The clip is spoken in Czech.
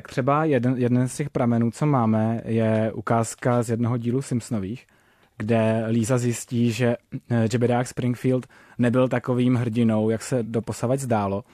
třeba jeden, jeden z těch pramenů, co máme, je ukázka z jednoho dílu Simpsonových, kde Líza zjistí, že Jebedák eh, Springfield nebyl takovým hrdinou, jak se doposavat zdálo.